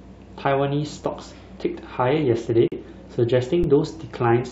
Taiwanese stocks ticked higher yesterday suggesting those declines